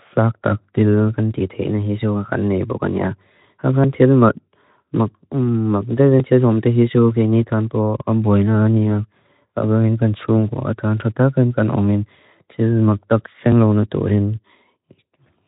flaak taak dil kan tithai na hiso a kani ebo kaniya. A kani tila maak dagin tila omte hiso keni tanpo a bwena aniya. A gawin kan sungu a tanra taakan kan omin tila maak taak seng loo na turin